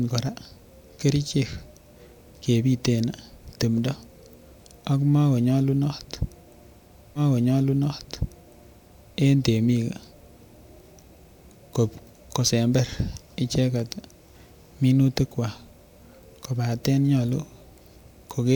koraa kerichek kepitem timdo Ako mokonyolunot en temik kosember is icheket minutik kwak kopaten nyolu koker